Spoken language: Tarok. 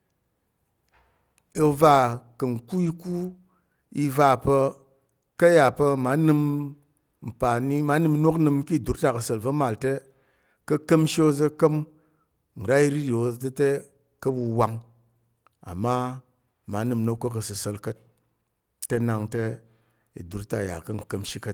o va ka̱ nkú ikú i va̱ pa̱ ka̱ ya pa̱ mma nəm mfani ka̱ idur ta ka̱ sa̱l va màl te ka̱ ka̱mshi ôza̱ kang nra iriri oza̱ te ka̱ wuwang. Ama ma nəm inok ko ka̱ səsa̱l ka̱t te nak te idur ta yà ka̱ nka̱mshi ka̱t.